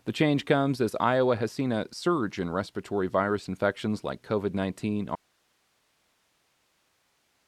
The change comes as Iowa has seen a surge in respiratory virus infections like COVID 19, says